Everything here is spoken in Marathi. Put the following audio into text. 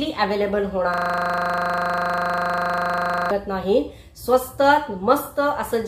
अवेलेबल होणारं लागत नाही स्वस्त मस्त असं